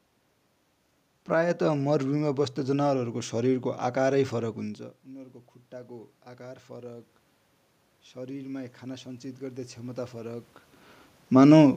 प्राय त मरुभुमि माइ बस्ने जनावर को सरिर को आकार नै फरक हुन्छ । उनिहरु को खुट्टा को आकारै फरक, सरिर माइ खाना सन्चित गर्ने क्षमता फरक, मानौ